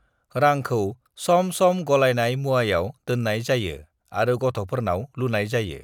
रांखौ सम सम गलायनाय मुवायाव दोननाय जायो आरो गथ'फोरनाव लुनाय जायो।